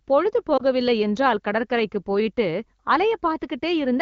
பொழுது போகவில்லை என்றால் கடற்கரைக்கு போயிட்டு, அலைய பார்த்துகிட்டே இருந்தா